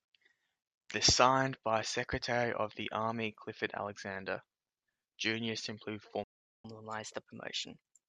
The signed by Secretary of the Army Clifford Alexander, Junior simply formalised the promotion.